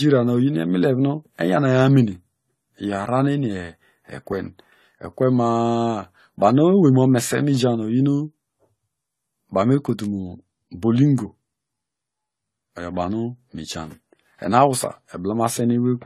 na oyiemilevnu enyanery amene iyo ararar nueni ekwen ekwema a banuoweymomese mijan oyinu banumekotumu bolingo oyobamu mijan enawusa eblamasenewey